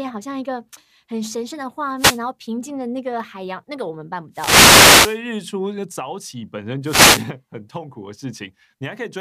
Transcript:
边，好像一个。很神圣的画面，然后平静的那个海洋，那个我们办不到。对啊，追日出个早起本身就是一件 很痛苦的事情，你还可以追